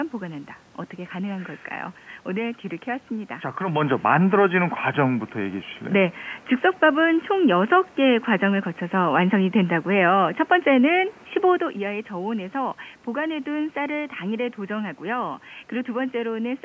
보관한다. 어떻게 가능한 걸까요? 오늘 뒤를캐 왔습니다. 자, 그럼 먼저 만들어지는 과정부터 얘기해 주실래요? 네. 즉석밥은 총 6개의 과정을 거쳐서 완성이 된다고 해요. 첫 번째는 15도 이하의 저온에서 보관해 둔 쌀을 당일에 도정하고요. 그리고 두 번째로는